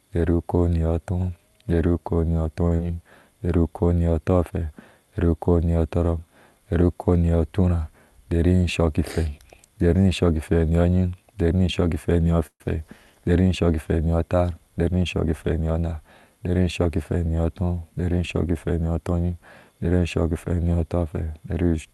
darti ukow niyɔɔ atɔɔ dari okow niyɔɔ tɔnyiŋ dari ukow niyɔɔ tɔyrei, dari ukow niyɔɔ tɔrɔk dari ukow ruyɔɔ túrá dari nie shukifei, dari ni shukifei niyɔɔ nyiŋ dari ni shuki fei niyɔɔ ofei, dari ni shukifei niyɔɔ atar dari ni shukifei niyɔɔ ana, dari ni shukifei niyɔɔ atɔɔ dari ni shukire niyɔɔ tɔnyiŋ, dari nishukifei niyɔɔ tɔfei,